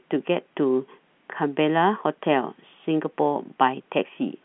to get to Capella Hotel Singapore By Taxi